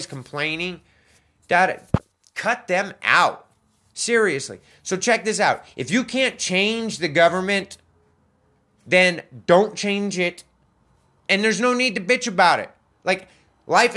complaining, that cut them out. Seriously. So check this out. If you can't change the government, then don't change it. And there's no need to bitch about it. Like life